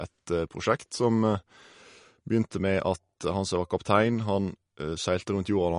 et prosjekt som begynte med at han som var kaptein, han seilte rundt jorda når